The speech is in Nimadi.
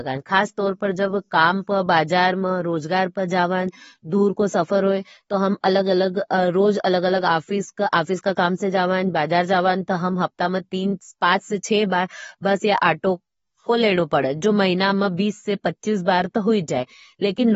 सकाँ। खास तोर पर जब काम पर, बाजार में, रोजगार पर जावाँ, दूर को सफर होई, तो हम अलग-अलग, रोज अलग-अलग ऑफिस का काम से जावाँ, बाजार जावाँ तो हम हफ्ता में पाँच से छः बार बस या आटो को लेनो पड़ें। जो महिना में बीस पच्चीस बार तो होई जाएं। लेकिन